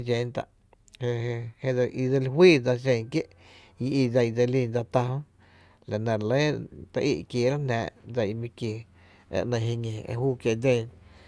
dxén tá’ je je e dse li juýy dsa xen kié’ i i i dsa í dsa tá jö la nɇ re lɇ tý í’ kiéerá’ jnáá la jyn dsa i mi ki e ‘ny jiñi júu kiee’ den